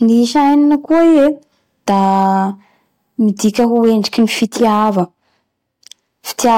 Ny isa enina koa izy e da midika ho endriky ny fitiava fitiava